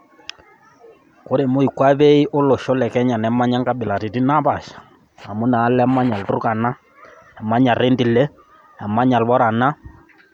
ore moikwape olosho le kenya nemanya inkabilaritin napaasha, amu inaalo emanya ilturkana, emanya irendile, emanya ilborana,